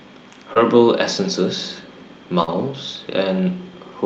Herbal Essences Miles and